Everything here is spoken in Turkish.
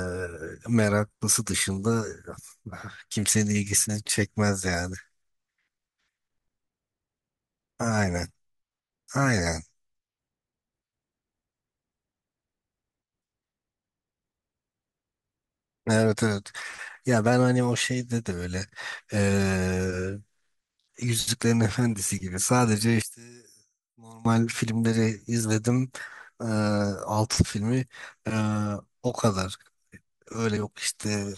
meraklısı dışında kimsenin ilgisini çekmez yani. Aynen. Aynen. Evet evet. Ya ben hani o şeyde de öyle. e, Yüzüklerin Efendisi gibi. Sadece işte normal filmleri izledim. Ee, altı filmi Ee, o kadar. Öyle yok işte